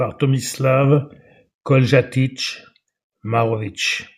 par Tomislav Koljatic Maroevic.